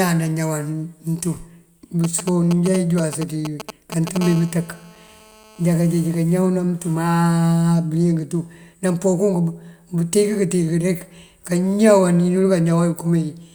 ndañaw mëntum nësonari injúwasë di kantambi bënţënk já kanjeej kañawëna mëntumáa bëliyëng tú. Nampoku bëntíkël bëntik rek kañawáa anínël kañawal ekëmee